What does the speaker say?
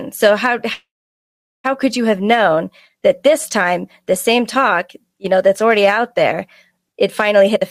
So how how could you have known that this time the same talk, you know, that's already out there, it finally hit the